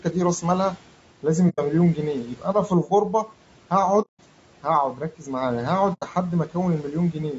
دي راس مالها لازم يبقى مليون جنيه يبقى انا في الغربة هقعد هقعد ركز معايا هقعد لحد ما اكون المليون جنيه